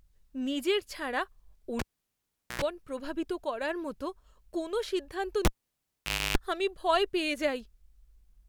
নিজের ছাড়া জীবন প্রভাবিত করার মতো কোনও সিদ্ধান্ত আমি ভয় পেয়ে যাই।